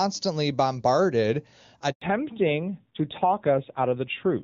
constantly bombarded, attempting to talk us out of the truth.